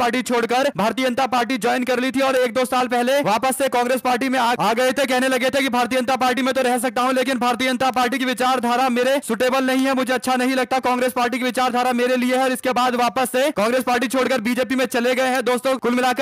party छोड़कर Bharatiya Janata party join कर ली थी और एक दो साल पहले वापस से कांग्रेस पार्टी में आ, आ गए थे कहने लगे थे कि भारतीय जनता पार्टी में तो रह सकता हूँ लेकिन भारतीय जनता पार्टी की विचारधारा मेरे सुटेबल नहीं है मुझे अच्छा नहीं लगता कांग्रेस पार्टी की विचारधारा मेरे लिए है और इसके बाद वापस से कांग्रेस पार्टी छोड़कर बीजेपी में चले गए हैं दोस्तों कुल मिलाकर